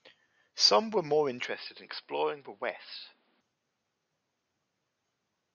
Some were more interested in exploring the West.